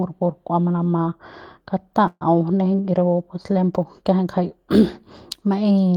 kupu pu kua manama kata'aun y nejeiñ rapu lembu kiajai ngjai maeiñ